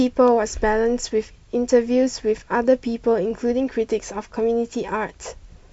people was balanced with interviews with other people including critics of community art